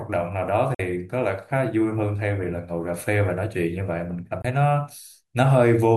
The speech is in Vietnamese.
động nào đó thì có là khá là vui hơn thay vì là ngồi cà phê và nói chuyện như vậy mình cảm thấy nó nó hơi vô